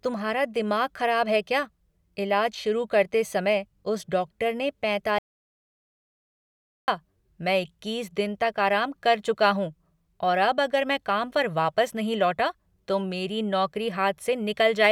तुम्हारा दिमाग खराब है क्या? इलाज शुरू करते समय उस डॉक्टर ने पैंतालीस था। मैं इक्कीस दिन तक आराम कर चुका हूँ और अब अगर मैं काम पर वापस नहीं लौटा, तो मेरी नौकरी हाथ से निकल